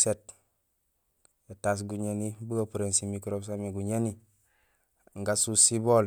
uséét, étaas guñéni bugapuréén simikuroob saamé guñéni, gasuus sibool,